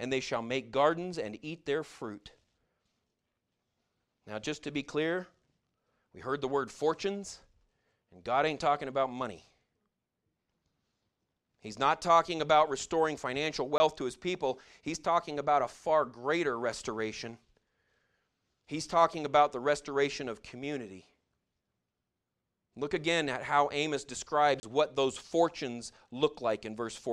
and they shall make gardens and eat their fruit. Now, just to be clear, we heard the word fortunes, and God ain't talking about money. He's not talking about restoring financial wealth to his people. He's talking about a far greater restoration He's talking about the restoration of community. Look again at how Amos describes what those fortunes look like in verse